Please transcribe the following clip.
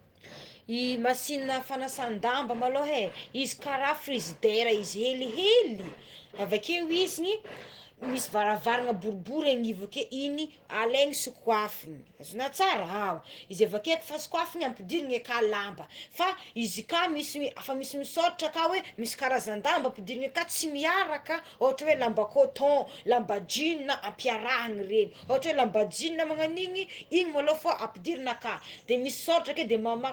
I masinina fanasan-damba malohé izy kara frizidera izy helihely avakeo izy igny misy varavarana boribory angivy akeo igny alegny sokoafagna azona tsara à izy avekeo refa sokafagna ampidirirana aka lamba fa izy ka misy hoe afa misy misoratra ka hoe misy kazan-damba ampidirigna aka tsy miaraka ohatra hoe lamba koton lamba jean ampiarahana regny ohatra oe lamba jeans magnagno agnigny igny maloha fô ampidirigna aka de misy soratra akeo de mamaky